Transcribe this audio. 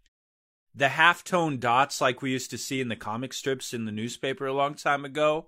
The halftone dots, like we used to see in the comic strips in the newspaper a long time ago,